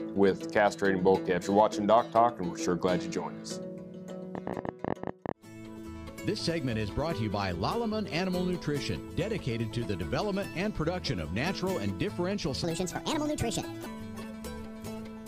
with castrating bull calves. You're watching Doc Talk, and we're sure glad you joined us. This segment is brought to you by Lallemand Animal Nutrition, dedicated to the development and production of natural and differential solutions for animal nutrition